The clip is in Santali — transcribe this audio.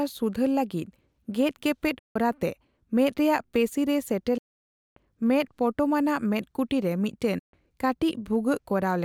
ᱥᱩᱫᱷᱟᱹᱨ ᱞᱟᱹᱜᱤᱫ ᱜᱮᱫᱜᱮᱯᱮᱫ ᱦᱚᱨᱟᱛᱮ ᱢᱮᱸᱫ ᱨᱮᱭᱟᱜ ᱯᱮᱥᱤ ᱨᱮ ᱥᱮᱴᱮᱨ ᱢᱮᱫ ᱯᱚᱴᱚᱢᱟᱱᱟᱜ ᱢᱮᱫᱠᱩᱴᱤ ᱨᱮ ᱢᱤᱫᱴᱮᱱ ᱠᱟᱹᱴᱤᱡ ᱵᱷᱩᱜᱟᱹᱜ ᱠᱚᱨᱟᱣ